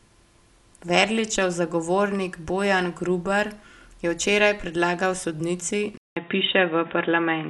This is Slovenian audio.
Verličev zagovornik Bojan Grubar je včeraj predlagal sodnici, naj piše v parlament.